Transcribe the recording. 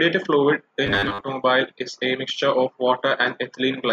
radiator fluid in an automobile is a mixture of water and ethylene glycol.